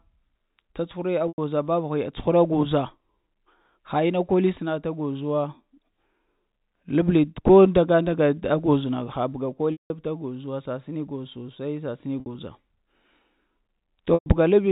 tsatsughuri a goza, papəghi a tsuhura a goza, ha ina kol snati a gozawa labli ko ndaga ndaga a goz na ha bəga koli lapta a goza wa sasəni goz sosai sasini goza. To bəga labi